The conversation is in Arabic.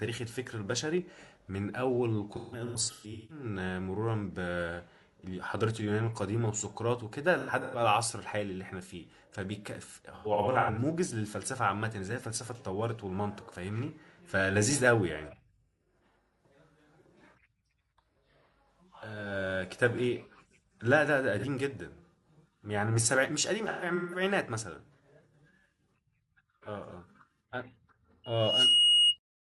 وتاريخ الفكر البشري من أول القدماء المصريين آه، مرورا بحضارة اليونان القديمة وسقراط وكده لحد بقى العصر الحالي اللي احنا فيه فبيك... هو عبارة عن موجز للفلسفة عامة ازاي الفلسفة اتطورت والمنطق فاهمني فلذيذ قوي يعني آه كتاب ايه لا ده ده قديم جدا يعني من السبع... مش قديم قوي يعني من السبعينات مثلا اه اه اه أنا-